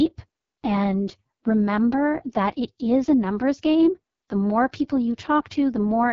deep and remember that it is a numbers game. The more people you talk to, the more